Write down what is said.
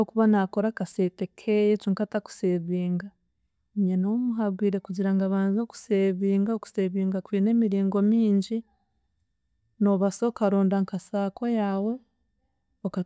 okuba naakora akasente keeye kyonka atakusavinga, noomuhabwire kugira ngu abanze okusevinga, okusevinga kwine emiringo mingi, noobaasa akaronda nka SACCO yaawe